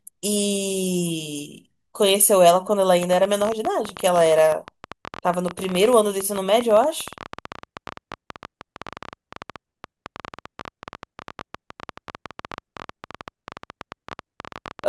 e conheceu ela quando ela ainda era menor de idade, que ela era, tava no primeiro ano do ensino médio, eu acho.